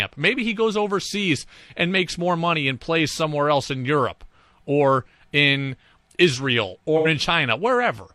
Maybe he goes overseas and makes more money and plays somewhere else in Europe or in Israel or in China, wherever.